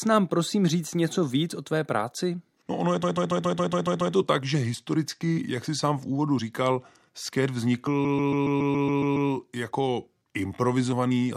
nám prosím říct něco víc o tvé práci? No ono je to tak, že historicky, jak si sám v úvodu říkal, sket vznikl jako improvizovaný a